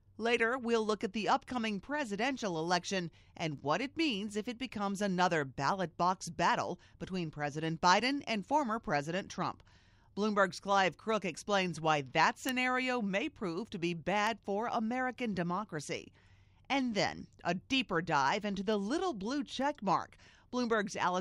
Later, we'll look at the upcoming presidential election and what it means if it becomes another ballot box battle between President Biden and former President Trump. Bloomberg's Clive Crook explains why that scenario may prove to be bad for American democracy. And then a deeper dive into the little blue check mark. Bloomberg's Allison